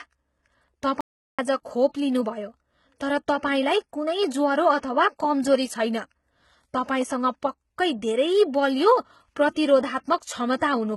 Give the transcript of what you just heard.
तपाईँले आज खोप लिनुभयो तर तपाईँलाई कुनै ज्वरो अथवा कमजोरी छैन। तपाईँसँग पक्कै धेरै बलियो प्रतिरोधात्मक क्षमता